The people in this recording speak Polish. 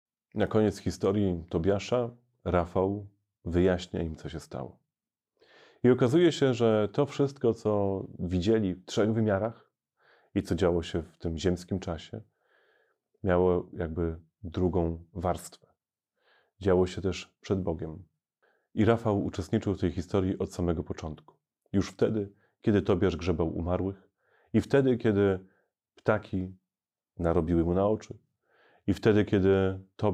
Na koniec historii Tobiasza Rafał wyjaśnia im, co się stało. I okazuje się, że to wszystko, co widzieli w trzech wymiarach i co działo się w tym ziemskim czasie, miało jakby drugą warstwę. Działo się też przed Bogiem. I Rafał uczestniczył w tej historii od samego początku. Już wtedy, kiedy Tobiasz grzebał umarłych, i wtedy, kiedy ptaki narobiły mu na oczy, i wtedy, kiedy